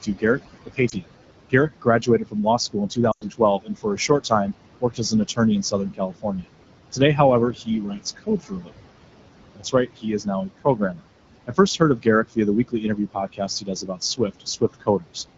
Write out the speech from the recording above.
to Garrick Nahapetian. Garrick graduated from law school in 2012 and for a short time worked as an attorney in Southern California. Today, however, he writes code for a living. That's right, he is now a programmer. I first heard of Garrick via the weekly interview podcast he does about Swift, Swift Coders.